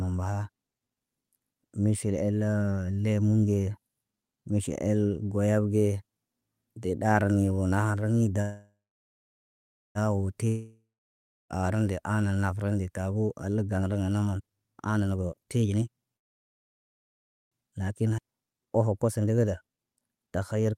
məm baha. Miʃil ell lemun ge. Miʃil goyav gee. Deb ɗaarən ɲibona harəŋg ɲi daawoot, teeɟiŋg aarande aana navərande ta, taabo alla ŋgalaŋg na nama. Aana naboo te; Jeni lakin oho koso ndegida. Ta khayar